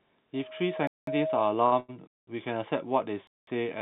if three scientists are alarmed we can accept what they say